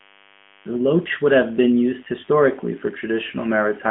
The loch would have been used historically for traditional maritime